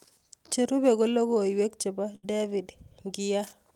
Cherube ko logoiwek chebo David Nkya.